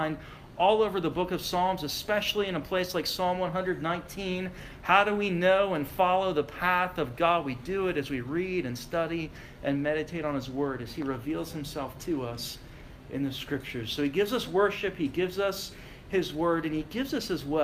all over the book of Psalms, especially in a place like Psalm 119. How do we know and follow the path of God? We do it as we read and study and meditate on His Word as He reveals Himself to us in the Scriptures. So He gives us worship, He gives us His Word, and He gives us as